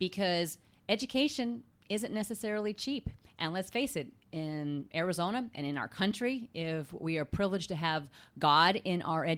because education isn't necessarily cheap. And let's face it, in Arizona and in our country, if we are privileged to have God in our